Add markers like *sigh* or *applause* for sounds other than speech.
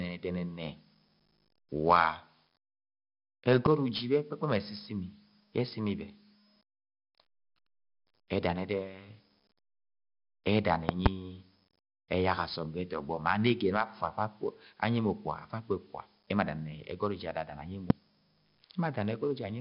dẹnẹnẹ, dẹnẹnẹ wa ẹgot uji be ẹkpẹkpẹm ẹsisimi yẹ ẹsisimi bẹ ẹdani, ẹda ẹdana ẹnyi, ẹyak asọm ga ẹtọgbọ ma anegen bẹ afufu afa *unintelligible* anyi emo ukpuga afa akpe ukpuga emo adani ẹgọt uji anyi